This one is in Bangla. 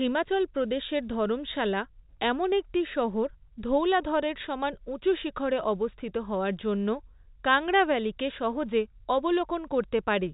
হিমাচল প্রদেশের ধরমশালা এমন একটি শহর ধৌলাধরের সমান উঁচু শিখড়ে অবস্থিত হওয়ার জন্য কাংড়া ভ্যালিকে সহজে অবলোকন করতে পারে।